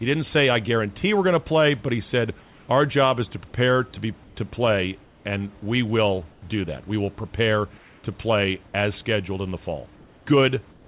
He didn't say, I guarantee we're going to play, but he said, our job is to prepare to be to play, and we will do that. We will prepare to play as scheduled in the fall. Good